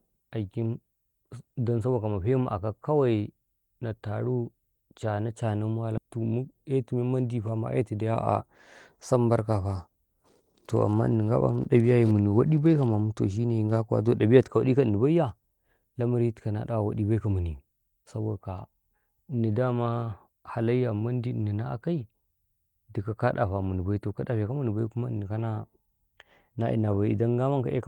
aiki giɗo don saboda mafe ma akau kawai na taru cana canau mu walanka tudtumu mu etu memmandi ma etu fa a'a sambarka fa to amma ini ngaƃan ɗabi'ani waɗi bai ka mamu to shine to nga kuwa in ɗabi'atiku waɗi ka ini lbaiya lamari tikau na ɗawa waɗi bai ka mini saboka ini dama halayyama mandi ini na akai dikau ka ɗafa mini bai to ka ɗafeka mini bai kan na ina bai inda knaa nga ka eka